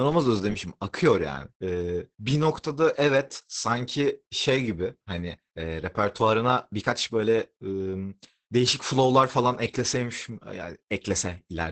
İnanılmaz özlemişim. Akıyor yani. Ee, bir noktada evet sanki şey gibi hani e, repertuarına birkaç böyle e, değişik flow'lar falan ekleseymiş yani eklese ileride